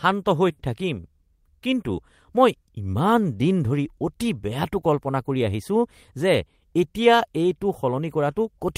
শান্ত হৈ থাকিম কিন্তু মই ইমান দিন ধৰি অতি বেয়াটো কল্পনা কৰি আহিছো যে এতিয়া এইটো সলনি কৰাটো